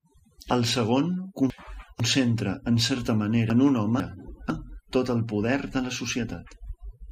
El segon concentra en certa manera en un home tot el poder de la societat.